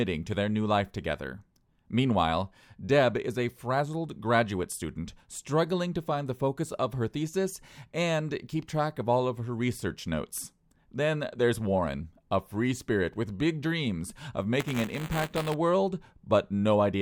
to their new life together. Meanwhile, Deb is a frazzled graduate student, struggling to find the focus of her thesis and keep track of all of her research notes. Then there's Warren, a free spirit with big dreams of making an impact on the world, but no idea